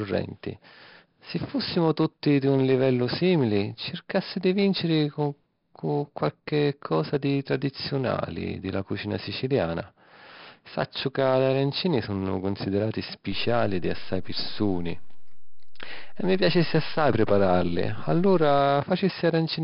cuncurrenti. Si fùssimu tutti di un livellu sìmili, circassi di vìnciri cu qualchi cosa di tradiziunali di la cucina siciliana. Sacciu ca li arancini sunnu cunsidirati spiciali di assai pirsuni e mi piaci assai priparalli, allura facissi arancini